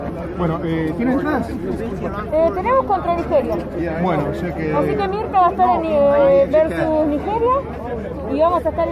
Bueno, eh, ¿tiene eh, tenemos contra Nigeria. Bueno, que... Así que Mirta va a estar en, eh, versus Nigeria y vamos a estar